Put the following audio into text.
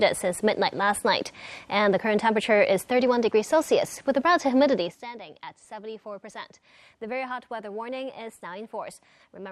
since midnight last night, and the current temperature is 31 degrees Celsius, with the relative humidity standing at 74%. The very hot weather warning is now in force. Remember